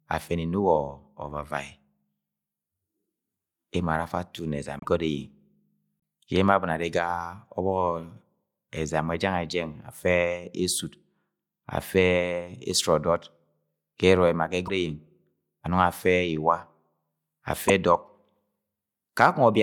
afẹnẹ Inuk ọvavai, emo ara afa atun ẹzam ẹgọt eyeng yẹ emo abọni arre ga o̱bọk ẹzam nwe jangẹ jẹng afẹ esut, afẹ esut o̱do̱t ga ẹrọi ma ga e̱gọt eyeng ano̱ng afẹ Iwa, afe ẹdọgkakọng ọbiara